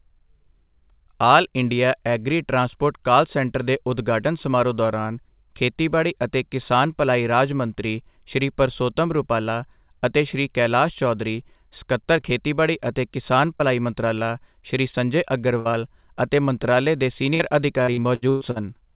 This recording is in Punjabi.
ਆਲ India agri transport call centre ਦੇ ਉਦਘਾਟਨ ਸਮਾਰੋਹ ਦੌਰਾਨ ਖੇਤੀਬਾੜੀ ਅਤੇ ਕਿਸਾਨ ਭਲਾਈ ਰਾਜ ਮੰਤਰੀ, ਸ਼੍ਰੀ ਪਰਸੋਤਮ ਰੁਪਾਲਾ ਅਤੇ ਸ਼੍ਰੀ ਕੈਲਾਸ਼ ਚੌਧਰੀ, ਸਕੱਤਰ ਖੇਤੀਬਾੜੀ ਅਤੇ ਕਿਸਾਨ ਭਲਾਈ ਮੰਤਰਾਲਾ, ਸ਼੍ਰੀ ਸੰਜੈ ਅਗਰਵਾਲ ਅਤੇ ਮੰਤਰਾਲੇ ਦੇ ਸੀਨੀਅਰ ਅਧਿਕਾਰੀ ਮੌਜੂਦ ਸਨ।